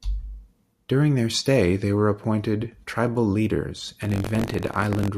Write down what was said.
During their stay they were appointed 'tribal leaders' and invented island